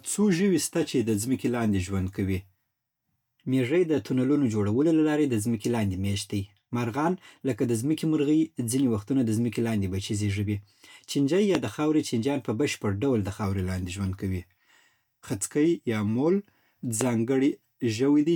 څو ژوي سته چې د ځمکې لاندې ژوند کوي میږې د تونلونو جوړولو له لارې د ځمکې لاندې میشت دي مارغان، لکه د ځمکې مرغۍ، ځینې وختونه د ځمکې لاندې بچي زېږوي. چینجي یا د خاوري چینجیان په بشپړ ډول د خاوري لاندې ژوند کوي. خڅکي يا مول ځانګړي ژوي دي